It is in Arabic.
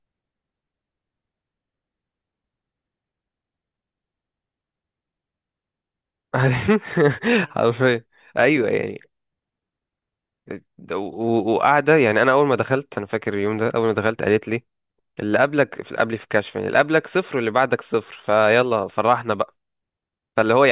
حرفيا ايوه يعني و- و- وقاعده يعني انا اول ما دخلت انا فاكر اليوم ده اول ما دخلت قالت لي اللي قبلك في قبلي في الكشف يعني اللي قبلك صفر واللي بعدك صفر فيلا فرحنا بقى فاللي هو